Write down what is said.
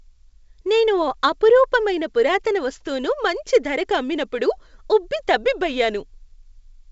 నేను ఓ అపురూపమైన పురాతన వస్తువును మంచి ధరకు అమ్మినప్పుడు ఉబ్బి తబ్బిబ్బయ్యాను.